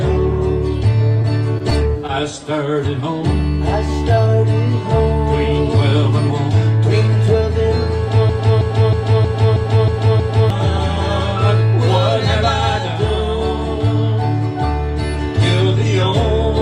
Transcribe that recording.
started home. I started home. Between 12 and 1. Between 12 and 1. God, what, what have I done? You're the